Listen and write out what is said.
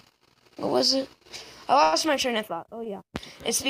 what was it? I lost my train of thought. Oh yeah, it's